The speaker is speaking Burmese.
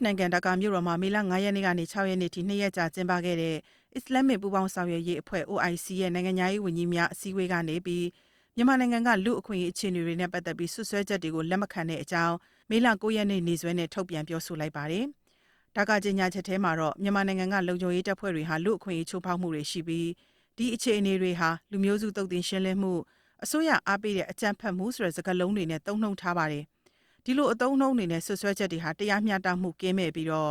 ်နိုင်ငံဒါကာမြို့တော်မှာမေလ၅ရက်နေ့ကနေ၆ရက်နေ့အထိ၂ရက်ကြာကျင်းပခဲ့တဲ့အစ္စလာမ္မစ်ပူးပေါင်းဆောင်ရွက်ရေးအဖွဲ့ OIC ရဲ့နိုင်ငံခြားရေးဝန်ကြီးများအစည်းအဝေးကနေပြီးမြန်မာနိုင်ငံကလူ့အခွင့်အရေးအခြေအနေတွေနဲ့ပတ်သက်ပြီးစွပ်စွဲချက်တွေကိုလက်မခံတဲ့အကြောင်းမေလ၉ရက်နေ့နေ့စွဲနဲ့ထုတ်ပြန်ပြောဆိုလိုက်ပါတယ်။ဒါကာကြေညာချက်ထဲမှာတော့မြန်မာနိုင်ငံကလုံခြုံရေးတပ်ဖွဲ့တွေဟာလူ့အခွင့်အရေးချိုးဖောက်မှုတွေရှိပြီးဒီအခြေအနေတွေဟာလူမျိုးစုသုတ်သင်ရှင်းလင်းမှု၊အစိုးရအားပေးတဲ့အကြမ်းဖက်မှုဆိုတဲ့စကားလုံးတွေနဲ့သုံးနှုန်းထားပါတယ်ဒီလိုအသုံးနှုန်းအနေနဲ့ဆွဆွဲချက်တွေဟာတရားမျှတမှုကင်းမဲ့ပြီးတော့